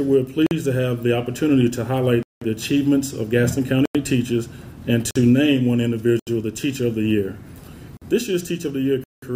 we're pleased to have the opportunity to highlight the achievements of Gaston County teachers and to name one individual the Teacher of the Year. This year's Teacher of the Year